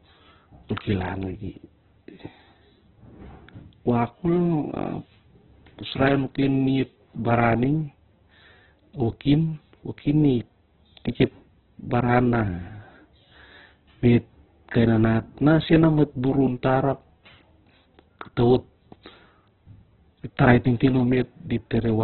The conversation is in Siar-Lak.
wok kon kilang liki. Wakak kho'l anep usrai anuki on iding ep baran ning ep waking na itik ep baran na kai nanat na sen na met burun tar ap ep tarai tintin omet dit